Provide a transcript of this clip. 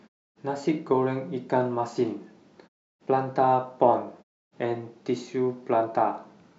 Nasi Goreng Ikan Masin Prata Bomb and Tissue Prata